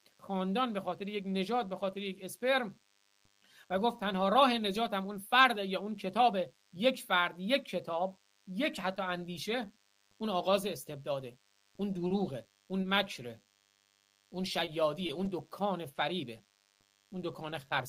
خاندان به خاطر یک نژاد به خاطر یک اسپرم و گفت تنها راه نجات هم اون فرد یا اون کتاب یک فرد یک کتاب یک حتی اندیشه اون آغاز استبداده اون دروغه اون مکره اون شیادیه اون دکان فریبه اون دکان